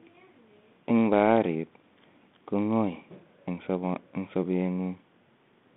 en baarit ko ng'oi en sobeng'ung